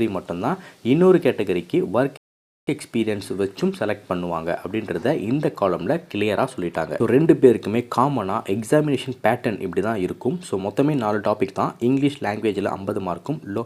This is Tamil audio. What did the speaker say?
மட்டும்தான் இன்னொரு கேட்டகரிக்கு ஒர்க் எக்ஸ்பீரியன்ஸ் வச்சும் செலக்ட் பண்ணுவாங்க அப்படின்றத இந்த காலமில் கிளியராக சொல்லிட்டாங்க ரெண்டு பேருக்குமே காமனாக எக்ஸாமினேஷன் பேட்டர்ன் இப்படி தான் தான் இருக்கும் ஸோ மொத்தமே நாலு டாபிக் தான் இங்கிலீஷ் லாங்குவேஜில் ஐம்பது மார்க்கும் லோ